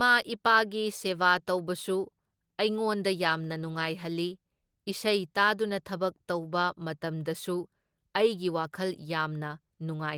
ꯏꯃꯥ ꯏꯄꯥꯒꯤ ꯁꯦꯕꯥ ꯇꯧꯕꯁꯨ ꯑꯩꯉꯣꯟꯗ ꯌꯥꯝꯅ ꯅꯨꯡꯉꯥꯏꯍꯜꯂꯤ, ꯏꯁꯩ ꯇꯥꯗꯨꯅ ꯊꯕꯛ ꯇꯧꯕ ꯃꯇꯝꯗꯁꯨ ꯑꯩꯒꯤ ꯋꯥꯈꯜ ꯌꯥꯝꯅ